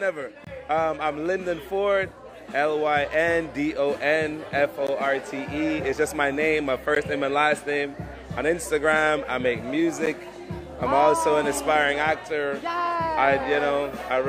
never. Um, I'm Lyndon Forte. L Y N D O N F O R T E. It's just my name, my first name and last name. On Instagram, I make music. I'm also an oh, aspiring actor. I, you know, I